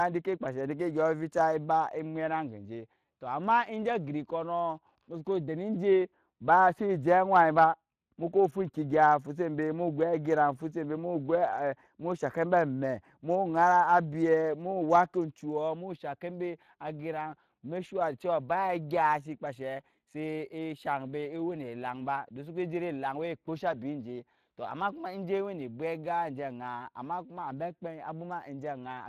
ya dje ke. ba veca ba mena ggeje tɔ amma inje agricɔɔ nɔɔ mu suku den enje ba si je anwai ba muku fu gkiggo fuseba mu gwai agirag fuseba mu shakaim bɛ amme mu jara abei mu wakei sure da cɛwa ba gya si kpashe sikpashe ewɛi nɛ elang ba don siki jur elang wɛ kposha burinjɛ tɔɔ ama enjɛ ewɛi nɛ egbɛ ga jɛ jga ama kuma jambɛkpɛi a bwɔɔ ma jɛ jya